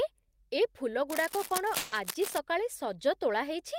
ଏ ଫୁଲଗୁଡ଼ାକ କ'ଣ ଆଜି ସକାଳେ ସଜ ତୋଳାହେଇଛି?